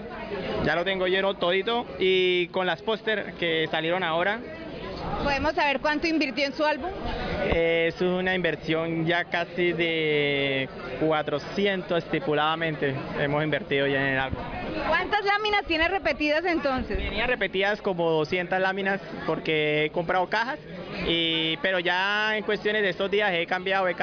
ya lo tengo lleno todito y con las póster que salieron ahora ¿Podemos saber cuánto invirtió en su álbum? Eh, es una inversión ya casi de 400 estipuladamente hemos invertido ya en el álbum. ¿Cuántas láminas tiene repetidas entonces? Tenía repetidas como 200 láminas porque he comprado cajas, y, pero ya en cuestiones de estos días he cambiado, he